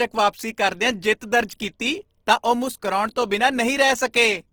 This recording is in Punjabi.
ਵਾਪਸੀ ਕਰਦਿਆਂ ਜਿੱਤ ਦਰਜ ਕੀਤੀ ਤਾਂ ਉਹ ਮੁਸਕਰਾਉਣ ਤੋਂ ਬਿਨਾਂ ਨਹੀਂ ਰਹਿ ਸਕੇ।